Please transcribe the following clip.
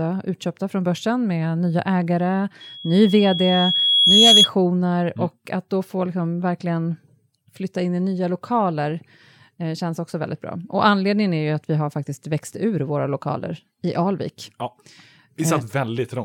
utköpta från börsen med nya ägare, ny vd, nya visioner mm. och att då få liksom verkligen flytta in i nya lokaler eh, känns också väldigt bra. Och anledningen är ju att vi har faktiskt växt ur våra lokaler i Alvik. Ja, vi satt eh. väldigt